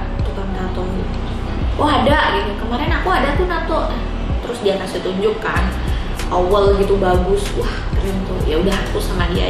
tukang nato? oh ada gitu kemarin aku ada tuh nato terus dia kasih tunjuk kan awal gitu bagus wah keren tuh ya udah aku sama dia